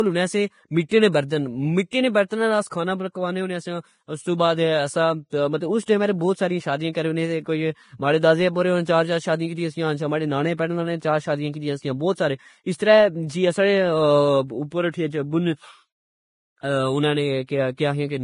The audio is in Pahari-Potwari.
ہونے سے مٹی نے برتن مٹی نے برتن نال آس کھانا پکوانے سیا .استو بعد اسا مطلب اس ٹئم تہ بوت ساری شادیاں کرنے سے ماڑے دادے ابو اورا چار شادیاں کیتیا سیا ماڑے نانے چار شادیاں کیتیا سیا بوت سارے اسطرع ساڑے اوپربن انا نے کہ آکھنے کہ